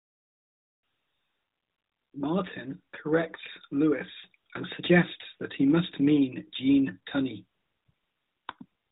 Martin corrects Lewis and suggests that he must mean Gene Tunney.